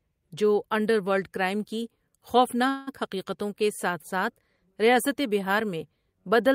جو underworld crime کی خوفناک حقیقتوں کے ساتھ ساتھ ریاست بہار میں بدلتے